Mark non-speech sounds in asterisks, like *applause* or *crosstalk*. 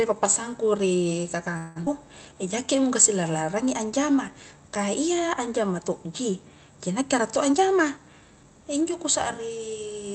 pappasangku ri kakangku, *hesitation* jaki mo gassing larang-larangi a anjama, ka iya anjama tokji, jari nakke arak to a anjama, injo ku sakring